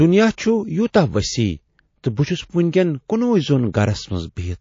دنیا چُھ یوٗتاہ وسیع تہٕ بہٕ چھس وٕنۍ کین کنے زوٚن گرس منٛز بہتھ۔